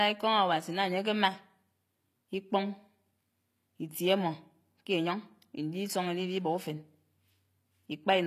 íkom Áwasi naña anyé'kemá Íkpoñ ítie amó ke anyoñ ndi isoñ irírí bó ufen, ikpá